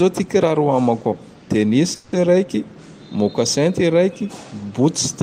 zao ty kiraro amako ao: tenisy raiky, môkasin ty raiky, boottsy ty